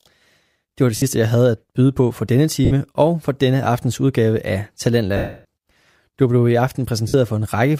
Det var det sidste, jeg havde at byde på for denne time og for denne aftens udgave af Talentlab. Du blev i aften præsenteret for en række